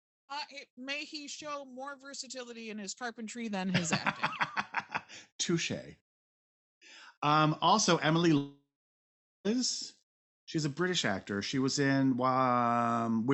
may he show more versatility in his carpentry than his acting. Touche. Um, also, Emily is? She's a British actor. She was in um,